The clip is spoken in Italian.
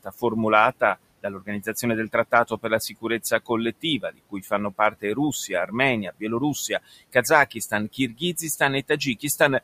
formulata dall'Organizzazione del Trattato per la Sicurezza Collettiva, di cui fanno parte Russia, Armenia, Bielorussia, Kazakistan, Kirghizistan e Tagikistan,